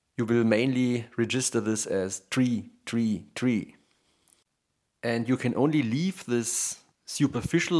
You will mainly register this as tree, tree, tree. And you can only leave this superficial